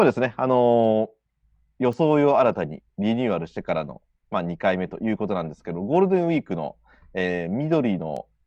はですね、あのー、装いを新たにリニューアルしてからの、まあ、2回目ということなんですけど、ゴールデンウィークの、えー、緑の